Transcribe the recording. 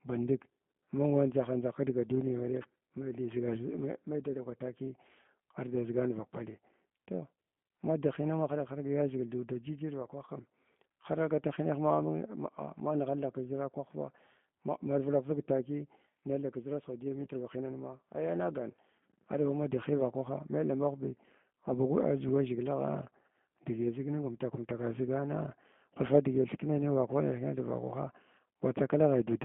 Mba ndukka mung wan ndʒihgant dʒahig k digi duniya ba ɗek mai li mai dada kwtakiya arda ʒigan vakpalni toh ma dig hiya ma haɗghant haɗg damaʒhgik du uda djirira vakwa kam har agatu huneha ma ma manighal nigh kiʒir kwah ma marvulak vulg takiy zalnug kʒraa sandiya nitr ba hiinanana ai anagan aɗba ma dighi vakwahs mai tha lambaghbi aɓagu ba dʒuga ʒhiglagha digi aʒigning amtak kumtaka a ʒugana hulfa chidi a thiknai kumtaka a ʒugana hulfa chigi athinknai ning vakwaniya athk na thing vakwahg mai tsakala ghaiy du